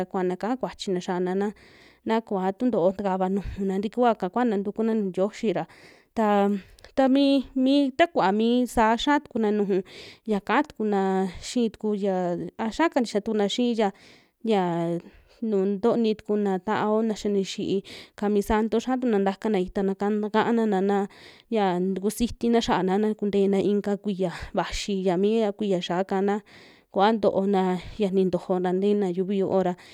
kuana ka'a kuachina xian na kua tuntoo takava nujuna, tikua'ka kuana ntukun nuju ntioxi ra ta tamii, mii takuva mi saa ya'a tukuna nuju ya ka'a tukuna xii tuku yaa a kixa ka ntixa ka tukuna xi'i ya, yaa nuu ntoni tukuna ta'ao na xia nixi'i kamisanto xiatuna ntakana itana'ka takaana'na, na ya tukusitiina xiaana na kuntena ika kuiya vaxi yami, ya kuiya xiaa'ka na kooa ntoona ya nintojona ntena yuvi yo'o ra.